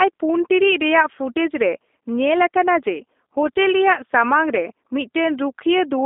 ᱯᱩᱱ ᱴᱤᱬᱤᱡ ᱨᱮᱭᱟᱜ ᱯᱷᱩᱴᱮᱡ ᱨᱮ ᱧᱮᱞ ᱟᱠᱟᱱᱟ ᱡᱮ, ᱦᱳᱴᱮᱞ ᱨᱮᱭᱟᱜ ᱥᱟᱢᱟᱝ ᱨᱮ ᱢᱤᱫᱴᱮᱱ ᱨᱩᱠᱷᱟᱹᱭᱟ ᱫᱩᱣᱟᱹᱨ